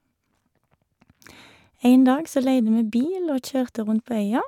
En dag så leide vi bil og kjørte rundt på øya.